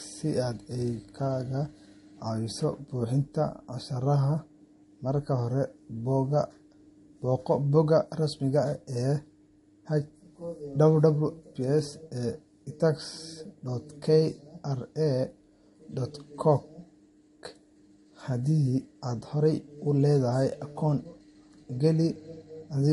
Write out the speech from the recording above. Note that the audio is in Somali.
si ay kaaga caawiso buuxinta canshuuraha, marka hore booqo bogga rasmiga ah ee https://itax.kra.go.ke. Haddii aad horey u leedahay akoon, geli